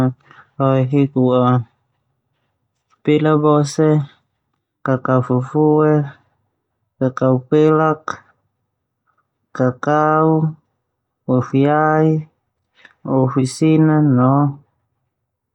na au ahik u'a pela bose, kakau fufue, kakau pelak, ufi ai, ufi sina, no